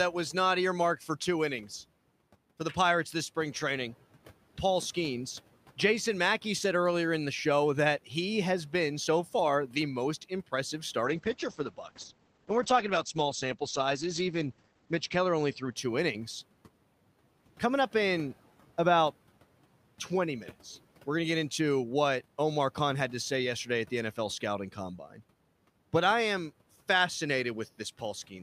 that was not earmarked for two innings for the Pirates this spring training. Paul Skenes. Jason Mackey said earlier in the show that he has been so far the most impressive starting pitcher for the Bucks. And we're talking about small sample sizes, even Mitch Keller only threw two innings. Coming up in about 20 minutes, we're going to get into what Omar Khan had to say yesterday at the NFL scouting combine. But I am fascinated with this Paul Skeen